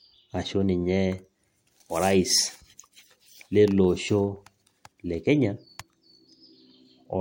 ashu ninye orais leleosho lekenya ,